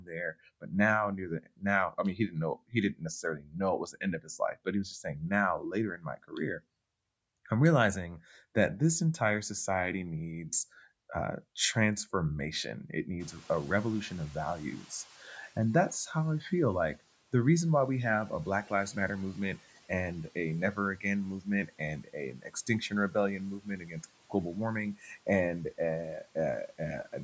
there. But now, near the now, I mean, he didn't know he didn't necessarily know it was the end of his life, but he was just saying now, later in my career, I'm realizing that this entire society needs uh, transformation. It needs a revolution of values. And that's how I feel like the reason why we have a Black Lives Matter movement and a Never Again movement and an Extinction Rebellion movement against global warming and a, a, a, an